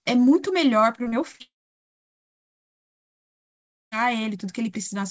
é muito melhor para o meu filho, bancar ele, tudo que ele precisa nas